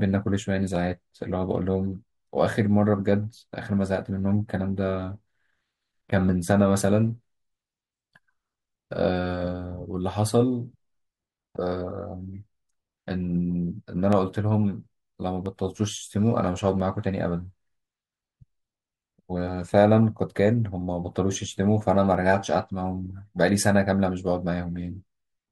بينا كل شوية نزاعات اللي هو بقول لهم وآخر مرة بجد آخر ما زعقت منهم الكلام ده كان من سنة مثلا آه واللي حصل آه إن إن أنا قلت لهم لو ما بطلتوش تشتموا أنا مش هقعد معاكم تاني أبدا وفعلا قد كان هم ما بطلوش يشتموا فأنا ما رجعتش قعدت معاهم بقالي سنة كاملة مش بقعد معاهم يعني